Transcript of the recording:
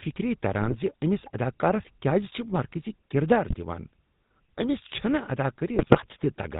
فکری تران زِ أمس اداکارس کیٛازِ چِھ مرکزی کردار دِوان۔ أمس چَھنہٕ اداکٲری رژھ تہِ تگان۔